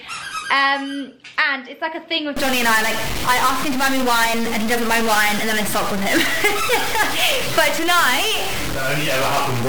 Um, and it's like a thing with Johnny and I, like, I ask him to buy me wine and he doesn't buy wine and then I sulk with him. but tonight... That only ever happened